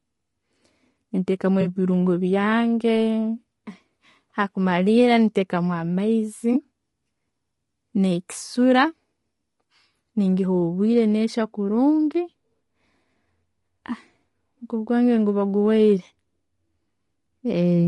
Nentekamu ebirungo byange. Hakumalira, nentekamu amaizi, ne'kisura nengiha obwire nehya kurungi omukubi gwange guba guhoire.